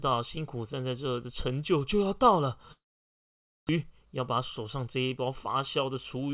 道辛苦站在这的成就就要到了，于要把手上这一包发酵的厨